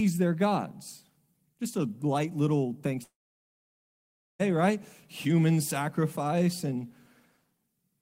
their gods. Just a light little Thanksgiving today, right? Human sacrifice. And